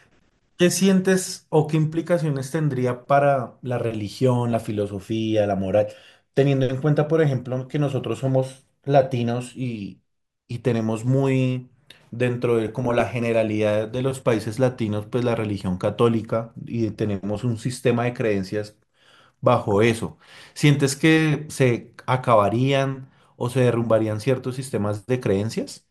¿Qué sientes o qué implicaciones tendría para la religión, la filosofía, la moral, teniendo en cuenta, por ejemplo, que nosotros somos latinos y, y tenemos muy dentro de como la generalidad de los países latinos, pues la religión católica y tenemos un sistema de creencias bajo eso? ¿Sientes que se acabarían o se derrumbarían ciertos sistemas de creencias?